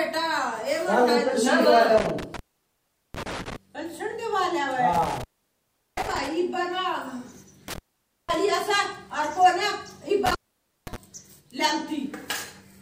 बेटा ये हाँ, वो हाँ। ना पेंशन के वाले हैं भाई बना टेमालिया सा और कोना इब्बा लगती